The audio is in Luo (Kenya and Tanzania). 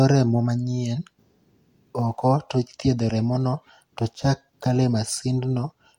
remo manyien oko to ithiedho remo no, to chak kale masind no